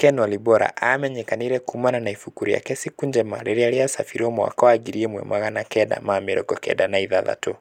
Ken Walibora amenyekanire kumana na ibuku rĩake Siku Njema rĩrĩa rĩacabĩrwo mwaka wa ngiri ĩmwe magana kenda ma mĩrongo kenda na ithathatũ.